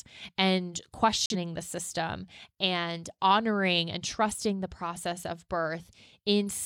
and questioning the system and honoring and trusting the process of birth in